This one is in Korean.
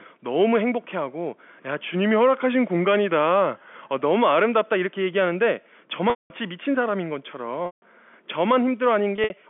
너무 행복해하고 야 주님이 허락하신 공간이다. 아, 너무 아름답다 이렇게 얘기하는데 저만 마치 미친 사람인 것처럼 저만 힘들어하는 게